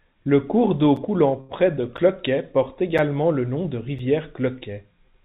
Le cours d'eau coulant près de Cloquet porte également le nom de rivière Cloquet.